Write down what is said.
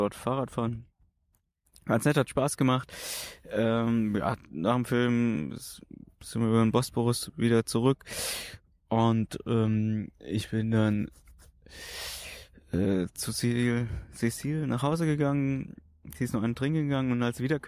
dort Fahrrad fahren. Ganz nett, hat Spaß gemacht. Ähm, ja, nach dem Film sind wir über den Bosporus wieder zurück. Und ähm, ich bin dann äh, zu Cecil, Cecil nach Hause gegangen. Sie ist noch einen Trinken gegangen und als sie wiederkam,